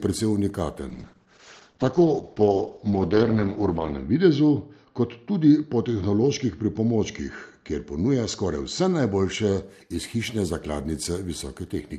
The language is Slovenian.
precej unikaten, tako po modernem urbanem videzu kot tudi po tehnoloških pripomočkih, kjer ponuja skoraj vse najboljše iz hišne zakladnice visoke tehnike.